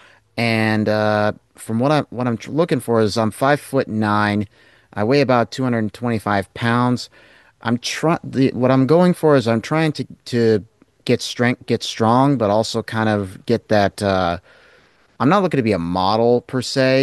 And uh, from what I'm what I'm tr- looking for is I'm five foot nine, I weigh about 225 pounds. I'm trying what I'm going for is I'm trying to to get strength, get strong, but also kind of get that uh I'm not looking to be a model per se.